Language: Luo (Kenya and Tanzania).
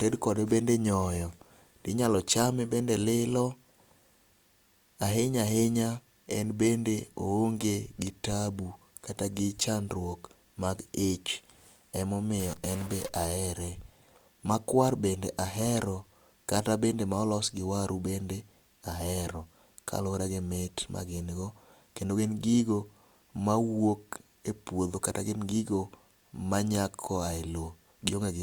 ted kode bende nyoyo, inyalo chame bende lilo ahinya hinya en bende oonge gi taabu kata gi chandruok mag ich emomiyo en be ahere .Makwar bende ahero kata bende molos gi waru bende ahero kaluwore gi mit magin go kendo gin gigo mawuok e puodho kata gigo ma nyak koa e lowo gionge gi